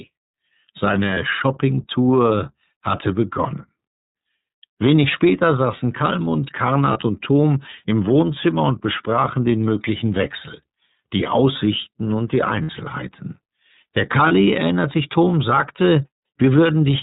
Seine Shoppingtour hatte begonnen. Wenig später saßen Kalmund, Karnat und Tom im Wohnzimmer und besprachen den möglichen Wechsel, die Aussichten und die Einzelheiten. Der Kali, erinnert sich Tom, sagte, wir würden dich